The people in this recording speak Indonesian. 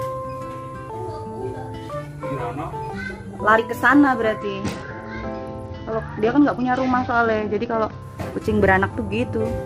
lari ke sana berarti kalau dia kan nggak punya rumah soalnya jadi kalau kucing beranak tuh gitu